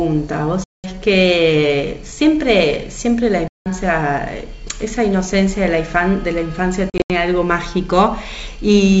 pregunta. Vos que siempre, siempre la infancia, esa inocencia de la, infan- de la infancia tiene algo mágico y